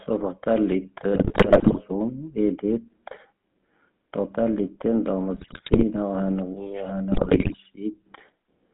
ⵙoⴼⴰ ⵜ'ⴰⵍⵉⵜ ⵜ'ⴰⵏⴰⵣooⵏ ⴻⴷⵉⵜ. ⵜ'ⴰⵍⵉⵜⵉⵏ ⴷ'ⴰⵎⴰⵙⵉⵏ'ⴰ ⵀⴰⵏⴰⵇⵉⵙⵉⵜ.